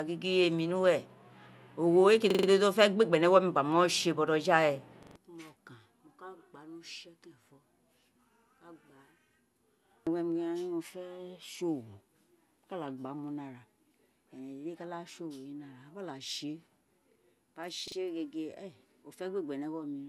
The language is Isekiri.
gingin emi ni uwe owo wé kiti di o fe gbé gbe ni ewo mi gba mọ ṣe bojọ ghawé o nẹ okau o gbáà ni use kerenfo, o gin o fe sé owo mo ka mu ni eren, ba sé gégé ren o fe gbé gbe ni awọ mi